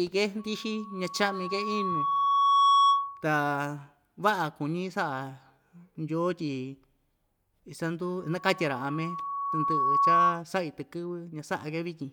ndixi ña chaꞌmi‑ke inu ta vaꞌa kuñi saꞌa ndyoo tyi isanduu inakatya‑ra ame tɨndɨꞌɨ cha saꞌi tɨkɨvɨ ñasaꞌa‑ke vityin